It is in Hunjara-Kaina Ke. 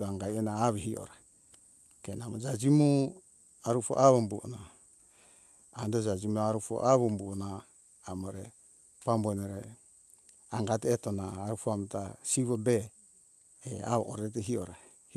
angahena avihiora ke namo zazimo arufo aumbohona ando zazimo arufo awumbo hona amore pambonere angatetona arufamta siwo be e awore